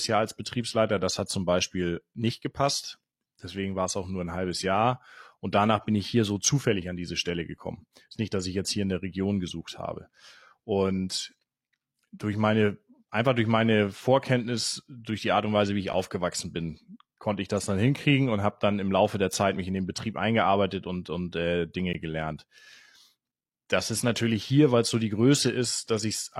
Jahr als Betriebsleiter. Das hat zum Beispiel nicht gepasst. Deswegen war es auch nur ein halbes Jahr. Und danach bin ich hier so zufällig an diese Stelle gekommen. Ist nicht, dass ich jetzt hier in der Region gesucht habe. Und durch meine, einfach durch meine Vorkenntnis, durch die Art und Weise, wie ich aufgewachsen bin, konnte ich das dann hinkriegen und habe dann im Laufe der Zeit mich in den Betrieb eingearbeitet und, und äh, Dinge gelernt. Das ist natürlich hier, weil es so die Größe ist, dass ich es